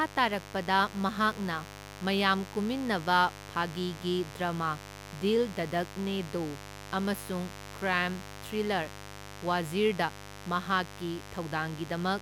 ꯇꯔꯛꯄꯗ ꯃꯍꯥꯛꯅ ꯃꯌꯥꯝ ꯀꯨꯝꯃꯤꯟꯅꯕ ꯐꯥꯒꯤꯒꯤ ꯗ꯭ꯔꯃꯥ ꯗꯤꯜ ꯙꯗꯛꯅꯦ ꯗꯣ ꯑꯃꯁꯨꯡ ꯀ꯭ꯔꯥꯏꯝ ꯊ꯭ꯔꯤꯂꯔ ꯋꯥꯖꯤꯔꯗ ꯃꯍꯥꯛꯀꯤ ꯊꯧꯗꯥꯡꯒꯤꯗꯃꯛ